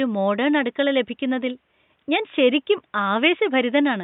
Modern അടുക്കള ലഭിക്കുന്നതിൽ ഞാൻ ശരിക്കും ആവേശഭരിതനാണ്.